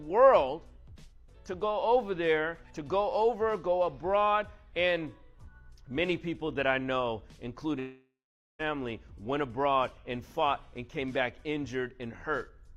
world, to go over there, to go over, go abroad, and many people that I know, including family, went abroad and fought and came back injured and hurt.